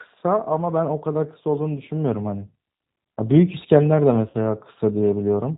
kısa ama ben o kadar kısa olduğunu düşünmüyorum hani. Ya Büyük İskender de mesela kısa diye biliyorum.